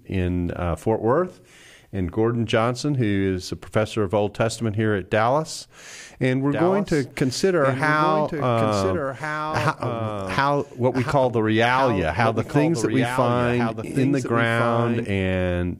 in uh, Fort Worth, and Gordon Johnston, who is a professor of Old Testament here at Dallas. And we're going to consider how. Uh, how, how, what we call the realia, how the things that we find in the ground and